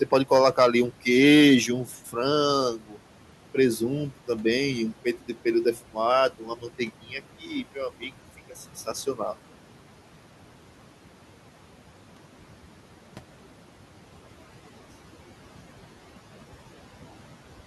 pode colocar ali um queijo, um frango, um presunto também, um peito de peru defumado, uma manteiguinha que, meu amigo, fica sensacional.